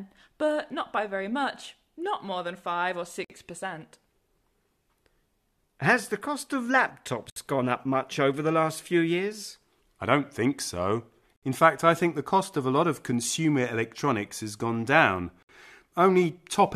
but not by very much, not more than 5 or 6%. Has the cost of laptops gone up much over the last few years? I don't think so. In fact, I think the cost of a lot of consumer electronics has gone down. Only top